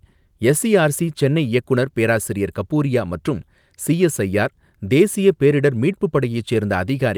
SERC, Chennai, இயக்குநர் பேராசிரியர் கபூரியா மற்றும் சிஎஸ்ஐஆர், தேசிய பேரிடர் மீட்புப் படையைச் சேர்ந்த அதிகாரிகள்